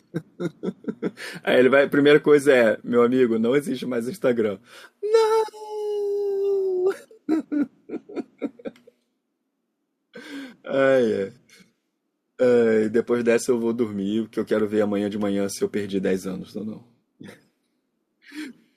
Aí ele vai, a primeira coisa é, meu amigo, não existe mais Instagram. Não! Ai, ai. Ai, depois dessa eu vou dormir, porque eu quero ver amanhã de manhã se eu perdi 10 anos ou não.